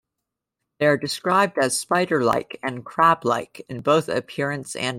They are described as "spider-like" and "crab-like", in both appearance and